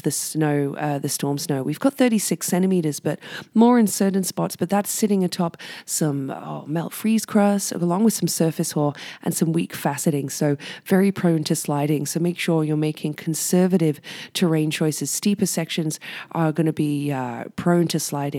the snow, uh, the storm snow. We've got 36 centimeters, but more in certain spots. But that's sitting atop some oh, melt freeze crust along with some surface hoar and some weak faceting. So very prone to sliding. So make sure you're making conservative terrain choices. Steeper sections are going to be uh, prone to sliding,